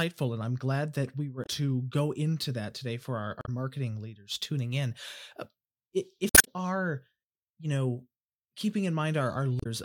insightful, and I'm glad that we were to go into that today for our, our marketing leaders tuning in. Uh, if are you know, keeping in mind our, our listeners